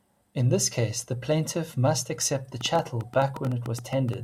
In this case, the plaintiff must accept the chattel back when it was tendered.